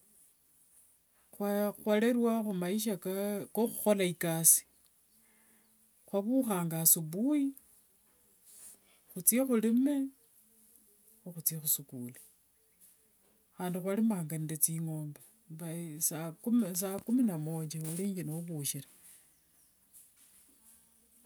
khwarerwa khunaisha kakhukhola ikasi, khwavukhanga asubui khuthie khurime khikhuthie khuschooli, khandi khwarimanga nde thingombe by sakumi na moja thinyolenge nimuvukhire,